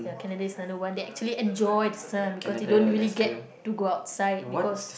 ya Canada is another one they actually enjoyed the sun because they don't really get to go outside because